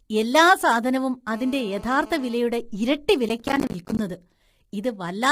എല്ലാ സാധനവും അതിന്റെ യഥാര്‍ത്ഥ വിലയുടെ ഇരട്ടി വിലയ്ക്കാണ് വില്‍ക്കുന്നത്. ഇത് വല്ലാത്ത